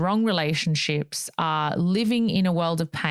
wrong relationships, are living in a world of